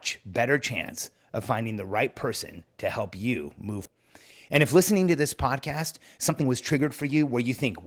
better chance of finding the right person to help you move And if listening to this podcast, something was triggered for you where you think